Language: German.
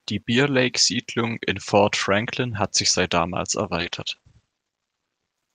Die Bearlake-Siedlung in Fort Franklin hat sich seit damals erweitert.